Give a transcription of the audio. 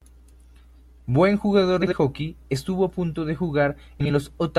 Buen jugador de hockey, estuvo a punto de jugar en los